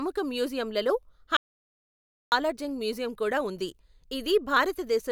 ప్రముఖ మ్యూజియంలలో సాలార్జంగ్ మ్యూజియం కూడా ఉంది, ఇది భారతదేశంలోనే